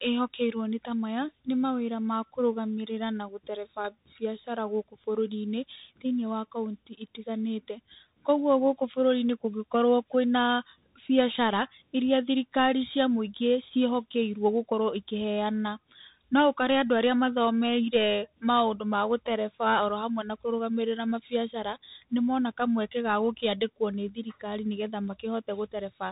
ĩhokeirwo nĩta maya, nĩ mawĩra ma kũrũgamĩrĩra nagũtereba biacara gũkũ bũrũri-inĩ, thĩinĩ wa kauntĩ itiganĩte, koguo gũkũ bũrũri-inĩ kũngĩkorwo kwĩna biacara, iria thirikari cia mwĩingĩ ciĩhokerwo gũkorwo ĩkĩheyana, no ũkore andũ arĩa mathomeire maũndũ ma gũtereba oro hamwe na kũrũgamĩrĩra mabiacara, nĩmona kamweke gagũkĩandĩkwo nĩ thirikari nĩgetha makĩhote gũtereba